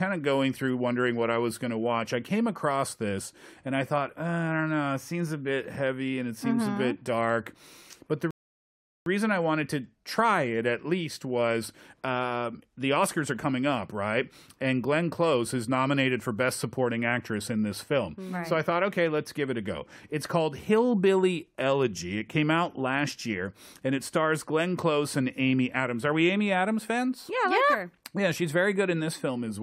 kind of going through, wondering what I was going to watch, I came across this and I thought, uh, I don't know, it seems a bit heavy and it seems mm-hmm. a bit dark. But the reason I wanted to try it at least was uh, the Oscars are coming up, right? And Glenn Close is nominated for Best Supporting Actress in this film. Right. So I thought, okay, let's give it a go. It's called Hillbilly Elegy. It came out last year and it stars Glenn Close and Amy Adams. Are we Amy Adams fans? Yeah, I like her. Yeah, she's very good in this film as